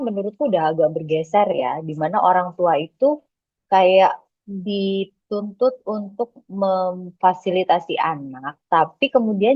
menurutku udah agak bergeser ya, di mana orang tua itu kayak dituntut untuk memfasilitasi anak, tapi kemudian